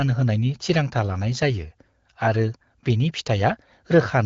होनायनि थिरांथा लानाय जायो आरो बेनि फिथाया रोखा